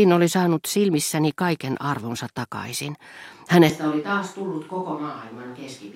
oli saanut silmissäni kaiken arvonsa takaisin. Hänestä oli taas tullut koko maailman keskipiste,